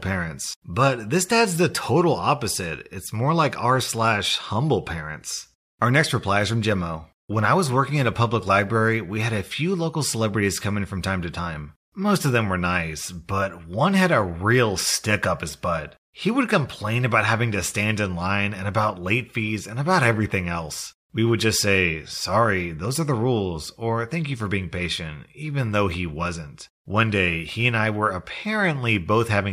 parents. But this dad's the total opposite. It's more like r slash humble parents. Our next reply is from Gemmo. When I was working at a public library, we had a few local celebrities come in from time to time. Most of them were nice, but one had a real stick up his butt. He would complain about having to stand in line and about late fees and about everything else. We would just say, sorry, those are the rules, or thank you for being patient, even though he wasn't. One day, he and I were apparently both having